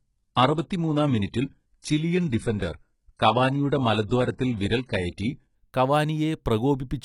അറുപത്തിമൂന്നാം മിനിറ്റിൽ Chilean defender കവാനിയുടെ മലദ്വാരത്തിൽ വിരൽ കയറ്റി കവാനിയെ പ്രകോപിപ്പിച്ചുവെന്ന്